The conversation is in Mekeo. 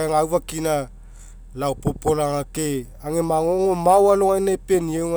ekaega aufakina laopopolaga ke ega magogo mao alogaina epeniau